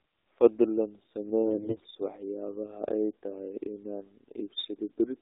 Fadlan samee liis waxyaabaha ay tahay inaan iibsado berrito